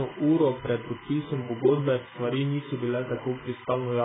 uro pred podpisom pogodbe stvari niso bile tako kristalno